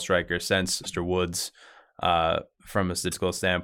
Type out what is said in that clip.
striker since Mr. Woods uh, from a statistical